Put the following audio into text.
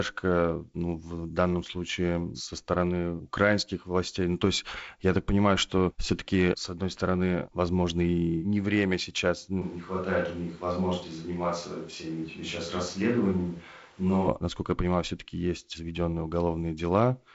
поддержка, ну, в данном случае со стороны украинских властей? Ну, то есть, я так понимаю, что все-таки, с одной стороны, возможно, и не время сейчас, ну, не хватает у них возможности заниматься всеми этими сейчас расследованиями, но, насколько я понимаю, все-таки есть заведенные уголовные дела.